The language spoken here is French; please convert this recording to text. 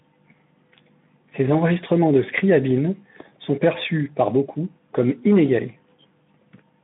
Ses enregistrements de Scriabine sont perçus par beaucoup comme inégalés.